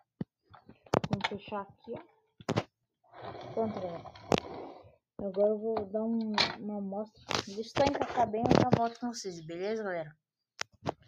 Vamos fechar aqui, ó. Pronto, galera. Agora eu vou dar um, uma amostra. Deixa eu só encaixar bem e já volto com vocês, beleza, galera?